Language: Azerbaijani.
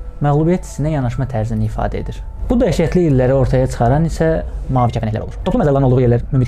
məğlubiyyət hissinə yanaşma tərzini ifadə edir. Bu dəhşətli illəri ortaya çıxaran isə mavi kəpənəklər olur. Toplu məzarların olduğu yerlər